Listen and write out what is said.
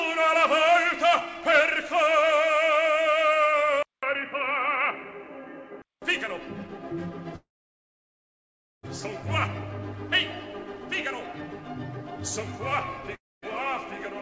Son qua, figano qua, figano